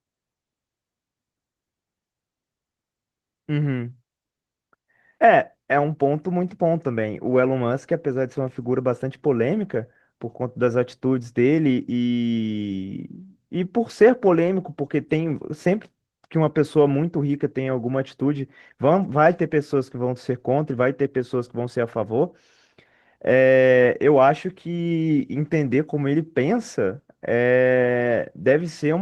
Uhum. É, é um ponto muito bom também. O Elon Musk, apesar de ser uma figura bastante polêmica por conta das atitudes dele e e por ser polêmico, porque tem sempre que uma pessoa muito rica tem alguma atitude, vão, vai ter pessoas que vão ser contra e vai ter pessoas que vão ser a favor. É, eu acho que entender como ele pensa é, deve ser uma